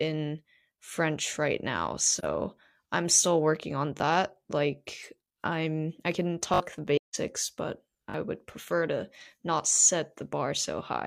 in French right now, so I'm still working on that. Like, I'm I can talk the basics, but I would prefer to not set the bar so high.